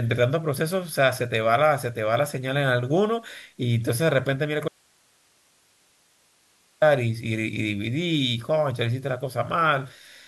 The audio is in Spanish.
entre tantos procesos, o sea, se te va la, se te va la señal en alguno y entonces de repente miércoles multiplicar y, y, y dividir, y concha, hiciste la cosa mal